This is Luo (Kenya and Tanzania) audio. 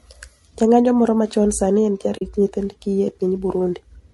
Ja nig'anijo moro machoni sanii eni jarit niyithi kiye e piniy Burunidi